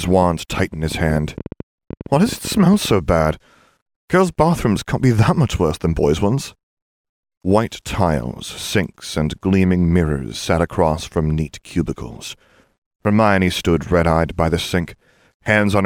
wand tight in his hand. Why does it smell so bad? Girls' bathrooms can't be that much worse than boys' ones. White tiles, sinks, and gleaming mirrors sat across from neat cubicles. Hermione stood red eyed by the sink, hands on